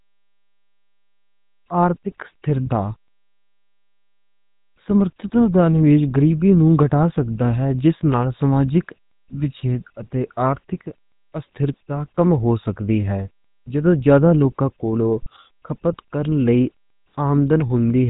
آرتھک ستھرتا اتے سمرتھتا غریبی نوں گھٹا سکدی ہے۔ جس نال سماجک وِشمتا اتے آرتھک ستھرتا کم ہو سکدی ہے۔ جدوں زیادہ لوکاں کول کھپت لئی آمدن ہوندی